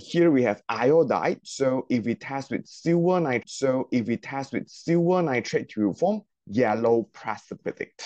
here we have iodide. So if we test with silver nitrate, it will form yellow precipitate.